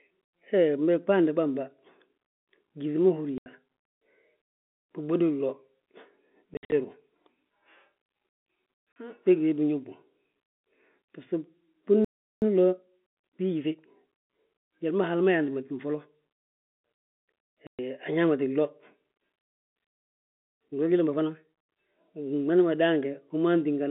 He mee ɓaadi bamba, gyíŧi ma húri yaa biɓudi glo, bisiru? Hu bege biñóbu, biso, ɓudni glo bii yíŧe, njali ma Haala ma yaantimati foloŋ. Hee, añaamati glo, glo gilli ma fana, gmada ma daange wi ma tíngana,